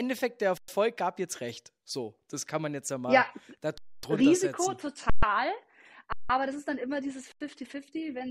Endeffekt, der Erfolg gab jetzt recht. So, das kann man jetzt ja mal ja, darunter Risiko setzen. total, aber das ist dann immer dieses 50-50.